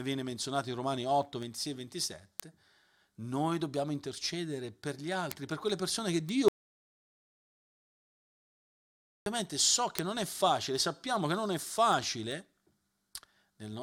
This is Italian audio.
viene menzionato in Romani 8, 26 e 27, noi dobbiamo intercedere per gli altri, per quelle persone che Dio Ovviamente so che non è facile, sappiamo che non è facile nel